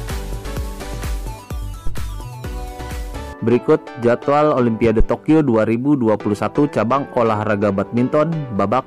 Berikut jadwal Olimpiade Tokyo 2021 cabang olahraga badminton babak